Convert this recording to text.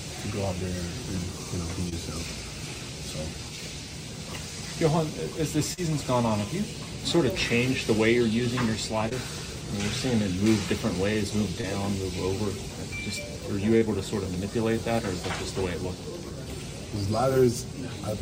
to go out there and you know be yourself. So. Johan, as the season's gone on, have you sort of change the way you're using your slider? I mean, you're seeing it move different ways, move down, move over. Just, are you able to sort of manipulate that, or is that just the way it looked? The slider is, I